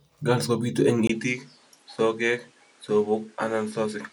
Galls kobiitu eng' iitiik, sogeek, sobok, anan sosik,